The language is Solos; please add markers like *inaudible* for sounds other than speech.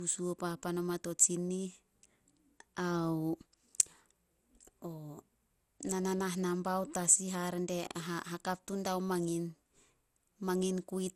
susuo papan oma to tsinih ao *hesitation* nanah nambaut tasi hare die ha- hakap tun diao mangin, mangin kui